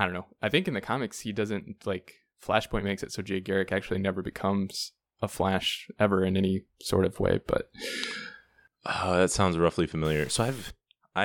I don't know. I think in the comics he doesn't like Flashpoint makes it so Jay Garrick actually never becomes a Flash ever in any sort of way, but uh, that sounds roughly familiar. So I've